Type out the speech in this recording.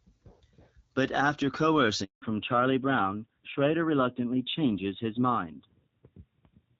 But after coercing from Charlie Brown, Schroeder reluctantly changes his mind.